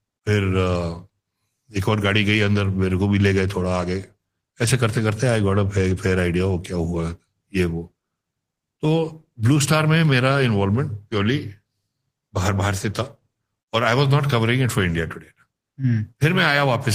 फिर एक और गाड़ी गई अंदर मेरे को भी ले गए थोड़ा आगे ऐसे करते करते आई गॉड फेयर आइडिया वो क्या हुआ ये वो तो ब्लू स्टार में मेरा इन्वॉल्वमेंट प्योरली बाहर बाहर से था और I was not covering it for India today फिर मैं आया वापस